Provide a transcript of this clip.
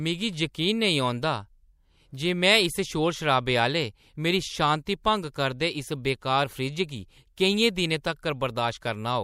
मिगी जकीन निं औंदा जे में इस शोर-शराबे आह्‌ले, मेरी शांति भंग करदे इस बेकार फ्रिज्ज गी केइयें दिनें तक्कर बर्दाश्त करना